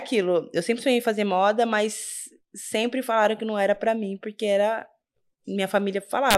aquilo, eu sempre sonhei em fazer moda, mas sempre falaram que não era para mim, porque era minha família falava,